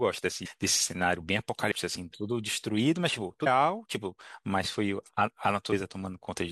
gosto desse, desse cenário bem apocalipse, assim, tudo destruído, mas, tipo, tudo real, tipo, mas foi a, a natureza tomando conta de